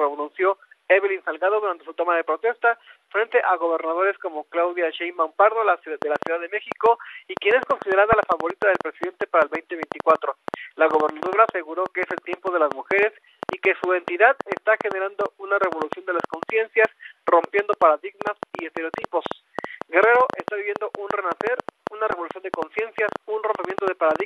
pronunció Evelyn Salgado durante su toma de protesta frente a gobernadores como Claudia Sheinbaum Pardo de la Ciudad de México y quien es considerada la favorita del presidente para el 2024. La gobernadora aseguró que es el tiempo de las mujeres y que su entidad está generando una revolución de las conciencias, rompiendo paradigmas y estereotipos. Guerrero está viviendo un renacer, una revolución de conciencias, un rompimiento de paradigmas